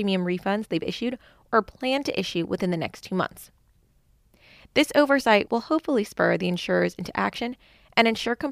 premium refunds they've issued or plan to issue within the next two months. This oversight will hopefully spur the insurers into action and ensure